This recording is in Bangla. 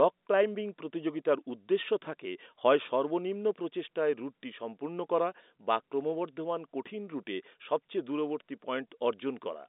রক ক্লাইম্বিং প্রতিযোগিতার উদ্দেশ্য থাকে হয় সর্বনিম্ন প্রচেষ্টায় রুটটি সম্পূর্ণ করা বা ক্রমবর্ধমান কঠিন রুটে সবচেয়ে দূরবর্তী পয়েন্ট অর্জন করা।